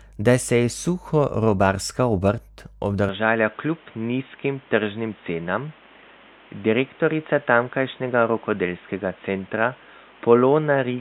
Da se je suhorobarska obrt obdržala kljub nizkim tržnim cenam, direktorica tamkajšnjega rokodelskega centra Polona